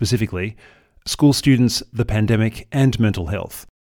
specifically, school students, the pandemic, and mental health.